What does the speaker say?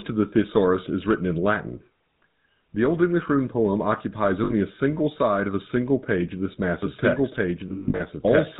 of the thesaurus is written in Latin. The Old English rune poem occupies only a single side of a single page of this massive text. All